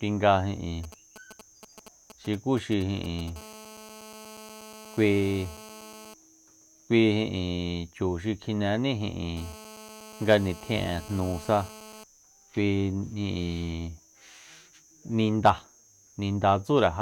kui nga ijin xukú xi ijin kui- kui ijin chu xi kjinéni nga nitjin'e jnusa kui ijin ninda- ninda tsúre